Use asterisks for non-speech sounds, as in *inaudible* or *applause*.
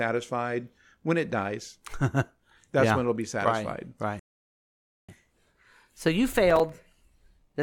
satisfied, when it dies, *laughs* that's yeah. when it'll be satisfied. Right, right. So you failed.